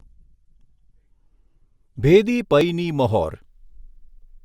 ભેદી પઈની મહોર